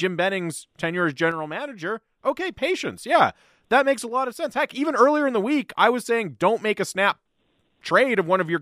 Jim Benning's tenure as general manager okay patience yeah that makes a lot of sense heck even earlier in the week I was saying don't make a snap trade of one of your